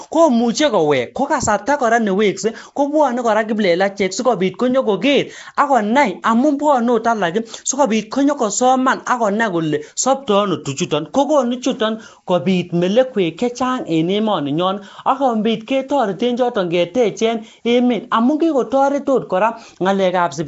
komuche kowek. Kokasarta kora newekse kobwane kora kiplelachek sigopit konyokoker ak konai amun bwane agot alak sigopit konyokosoman ak konai kole sapto ano tuchuton, kokonu chuton kopit melekwek che chang en emoninyon ak kopit ketoreten choton ketechen emet amu kikotoret oot kora ngalekab